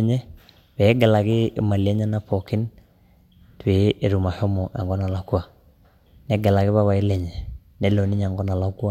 menye pee egelaki imalin enyenak pookin pee etum ashomo enkop nalakua. Negelaki papai lenye nelo ninye enkop nalakua